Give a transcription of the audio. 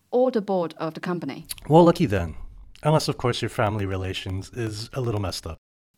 or the board of the company. Well, lucky then. Unless, of course, your family relations is a little messed up